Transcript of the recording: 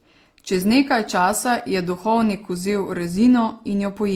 Čez nekaj časa je duhovnik vzel rezino in jo